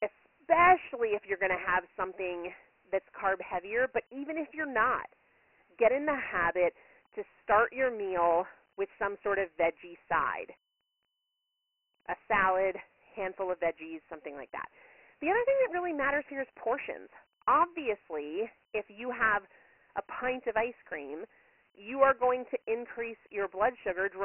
especially if you're going to have something that's carb heavier, but even if you're not, get in the habit to start your meal with some sort of veggie side a salad, handful of veggies, something like that. The other thing that really matters here is portions. Obviously, if you have a pint of ice cream, you are going to increase your blood sugar